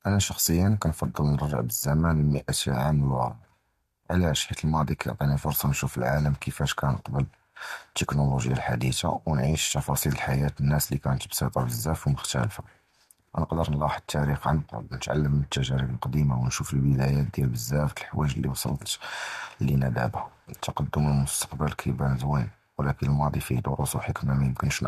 אָנָא שְחַחְסִיָּא קִנְפַצֵל נַרְגַּע בַּזְזְמַן לִמְאַה עָאם לַוּרַא, עַלַאש? חִית הַמַּאֻדִי קִיְעַטִי פְרְסַה נִשּוּף הַעָלַם כִּיפַאש קַאן קְבַּל, הַטֶּכְנוֹלוֹגְיָה הַחַדִית וְנַעִיש תַּפְסִיל חַיַאת הַנַּאס לִי קַאןְת בְּסִيطָה בְזַאפ וּמֻכְתַלֵפַה, קִנְקַדַּר נִלְחַס הַתַּארִיח עַן קִרְבּ, נִתְעַלַּם מִן הַתַּגְּרִיב הַקְּדִימָה וְנִשּוּף הַבְּדַאִיַאת דִיַּל בְזַאפ דַהַוִיג לִי וְסַלְסַל לִינָא דַאבָּא, הַתַּקַדֻּם וְהַמֻּסְתַקְבַּל קִיְבַּאן זְווִין וְלָקִין הַמַּאֻדִי פִיה דְּרוּס וְחַכְמָה מַיִּמְכַּנֵּש